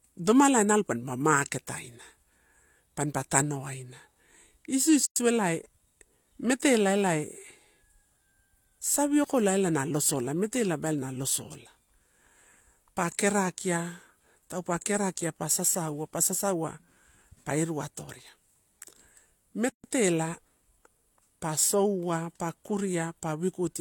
domalabalpane maketaina panpa tanoaina, isuisu elai, metela elaelae, saviokola ela na losola, metera ela ba na losola. Pa kerakia, taupe kerakia pa sasaua, pa sasaua pa iru atoria, metela pa soua, pa kuria, pa wikutia